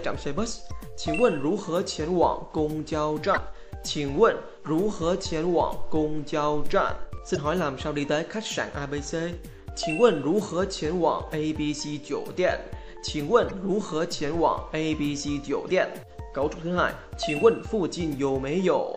trạm xe bus? 请问如何前往公交站？请问如何前往公交站？xin hỏi làm sao đi tới khách sạn ABC? 请问如何前往 ABC 酒店？请问如何前往 ABC 酒店？Cấu trúc thứ hai, xin quân phụ chin yo mấy yo,